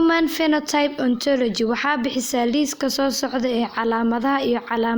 Phenotype Ontology waxay bixisaa liiska soo socda ee calaamadaha iyo